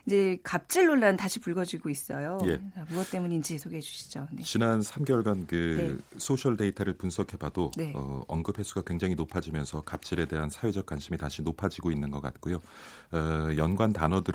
이제 갑질 논란 다시 불거지고 있어요. 예. 무엇 때문인지 소개해 주시죠. 네. 지난 3개월간 그 네. 소셜 데이터를 분석해봐도 네. 어, 언급 횟수가 굉장히 높아지면서 갑질에 대한 사회적 관심이 다시 높아지고 있는 것 같고요. 어, 연관 단어들을